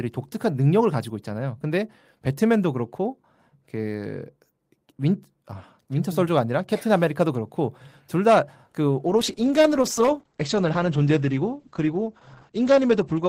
독특한 능력을 가지고 있잖아요. 근데 배트맨도 그렇고 그 윈, 아, 윈터 음. 솔저가 아니라 캡틴 아메리카도 그렇고 둘 다 그 오롯이 인간으로서 액션을 하는 존재들이고 그리고 인간임에도 불구하고